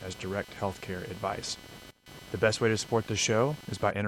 as direct healthcare advice. The best way to support the show is by